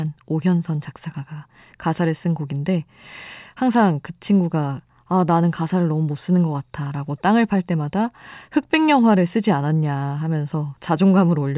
오현선 작사가가 가사를 쓴 곡인데 항상 그 친구가 아, 나는 가사를 너무 못 쓰는 것 같아. 라고 땅을 팔 때마다 흑백 영화를 쓰지 않았냐 하면서 자존감을